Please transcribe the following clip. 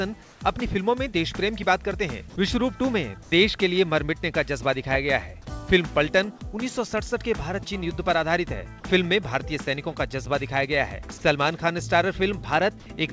अपनी फिल्मों में देश प्रेम की बात करते हैं विश्व रूप टू में देश के लिए मर मिटने का जज्बा दिखाया गया है फिल्म पल्टन उन्नीस के भारत चीन युद्ध पर आधारित है फिल्म में भारतीय सैनिकों का जज्बा दिखाया गया है सलमान खान स्टारर फिल्म भारत एक